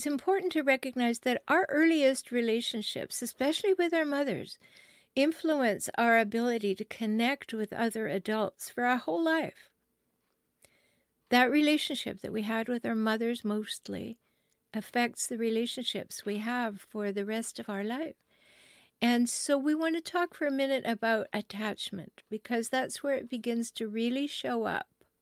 important to recognize that our earliest relationships, especially with our mothers, influence our ability to connect with other adults for our whole life. That relationship that we had with our mothers mostly affects the relationships we have for the rest of our life. And so we want to talk for a minute about attachment because that's where it begins to really show up.